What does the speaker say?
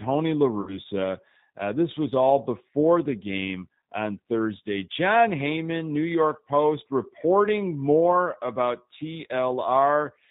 Tony La Russa. Uh, this was all before the game on Thursday. Jon Heyman, New York Post, reporting more about TLR.